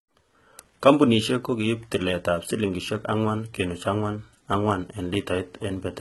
Kompunisiek kokiib tilet ab silingisiek angwan kenuch angwan angwan en litait en